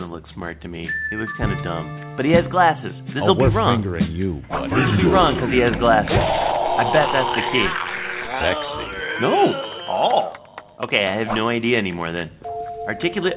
look smart to me. He looks kind of dumb. But he has glasses. This'll oh, be wrong. Fingering you, buddy. This'll be wrong because he has glasses. I bet that's the key. Sexy. No! Oh. Okay, I have no idea anymore then. Articulate